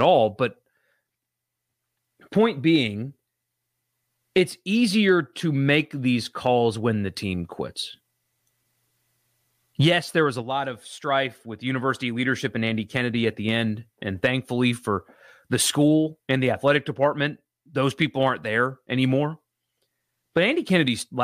all. But point being, it's easier to make these calls when the team quits. Yes, there was a lot of strife with university leadership and Andy Kennedy at the end. And thankfully for the school and the athletic department, those people aren't there anymore. But Andy Kennedy's